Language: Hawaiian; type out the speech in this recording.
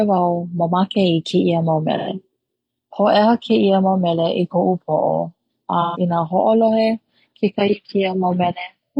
wau mamake i keia ano mele. hoʻeha keia mau mele i koʻu poʻo, a ina hoʻoloho kekahi i keia ʻano mele hū